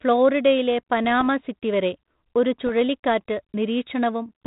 ഫ്ലോറിഡയിലെ Panama City വരെ ഒരു ചുഴലിക്കാറ്റ് നിരീക്ഷണവും